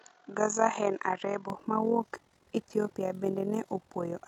Gezahegn Arebo, mawuok Ethiopia, bende ne opuoyo